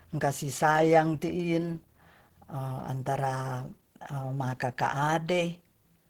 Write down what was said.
kasih sayang ti'in antara makaka ade